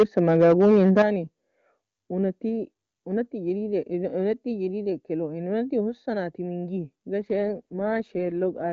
سماء ga gongi entani Unaty unaty جديد unaty جديد ka elaw unaty hosan a teminji ghasie en mashi log a